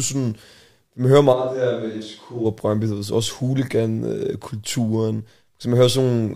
sådan, man hører meget det her med FCK og Brøndby, også huligan-kulturen, så man hører sådan nogle